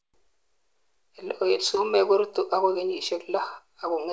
eleo en sumek korutu agoi kenyisiek loo akongetio